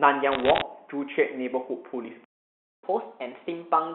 Nanyang Walk Joo Chiat Neighbourhood Police Post and Simpang